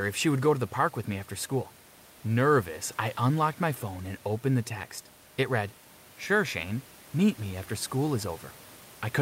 her if she would go to the park with me after school. Nervous, I unlocked my phone and opened the text. It read, Sure, Shane, meet me after school is over. I couldn't